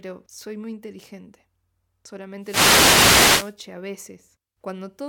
pero soy muy inteligente. Solamente lo dejo salir a la noche a veces, cuando todo